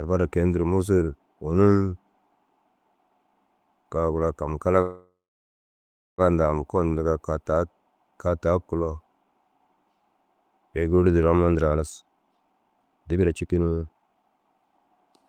ru bara kôi nduruu mûsoo ru ônum kaa gura « kamkalaga nda amgon » indiga kaa taad kaa taa- u kulo kôi gurdi amma nduraa halas Dêebe raa cikii ni